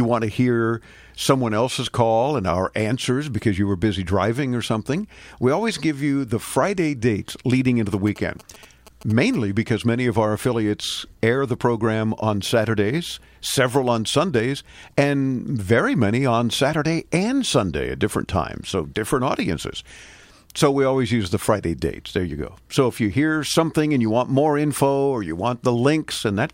want to hear someone else's call and our answers because you were busy driving or something, we always give you the Friday dates leading into the weekend. Mainly because many of our affiliates air the program on Saturdays, several on Sundays, and very many on Saturday and Sunday at different times, so different audiences. So we always use the Friday dates. There you go. So if you hear something and you want more info or you want the links and that